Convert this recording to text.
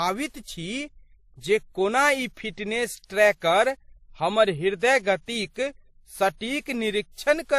प्रभावित छी जे कोना ई फिटनेस ट्रैकर हमर हृदय गतिक सटीक निरीक्षण